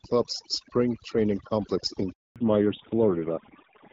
club's spring training complex in Myers, Florida.